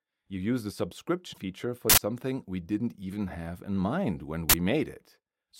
You use the subscription feature for something we didn't even have in mind when we made it.